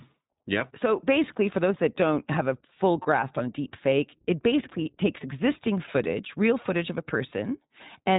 Yep. So basically, for those that don't have a full grasp on deep fake, it basically takes existing footage, real footage of a person, and